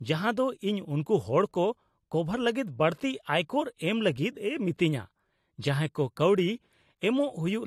ᱡᱟᱦᱟᱸ ᱫᱚ ᱤᱧ ᱩᱱᱠᱩ ᱦᱚᱲ ᱠᱚ ᱠᱚᱵᱷᱟᱨ ᱞᱟᱹᱜᱤᱫ ᱵᱟᱹᱲᱛᱤ ᱟᱭᱠᱚᱨ ᱮᱢ ᱞᱟᱹᱜᱤᱫ ᱮ ᱢᱤᱛᱟᱹᱧᱟ ᱡᱟᱦᱟᱸᱭ ᱠᱚ ᱠᱟᱹᱣᱰᱤ ᱮᱢᱚᱜ ᱦᱩᱭᱩᱜ